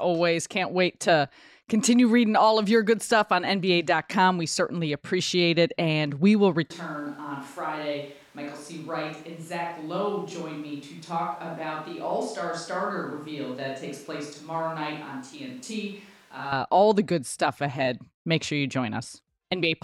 always, can't wait to continue reading all of your good stuff on NBA.com. We certainly appreciate it. And we will return on Friday. Michael C. Wright and Zach Lowe join me to talk about the All Star starter reveal that takes place tomorrow night on TNT. Uh, all the good stuff ahead. Make sure you join us. NBA